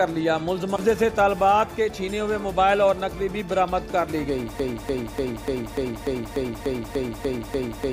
कर लिया मुलजमान से तालबात के छीने हुए मोबाइल और नकली भी बरामद कर ली गई